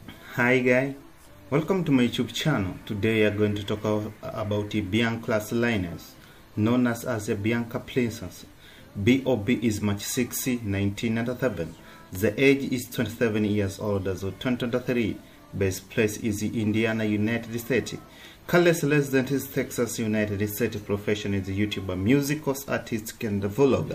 hi guys welcome to my youtube channel today we are going to talk about the bianca liners known as, as a bianca princess bob is march 60 1997 the age is 27 years old so 2023 Best place is the Indiana United States. Carlos resident is Texas United States. Profession is YouTuber, music host, artist, and vlogger.